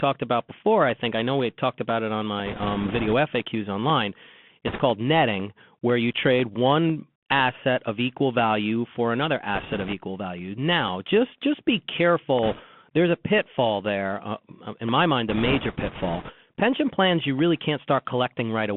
talked about before. I think I know we talked about it on my um, video FAQs online. It's called netting, where you trade one asset of equal value for another asset of equal value. Now, just just be careful. There's a pitfall there, uh, uh, in my mind, a major pitfall. Pension plans you really can't start collecting right